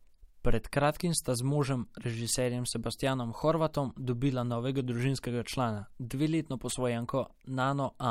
Pred kratkim sta z možem, režiserjem Sebastijanom Horvatom, dobila novega družinskega člana, dveletno posvojenko Nano